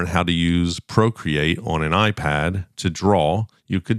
how to use Procreate on an iPad to draw. You could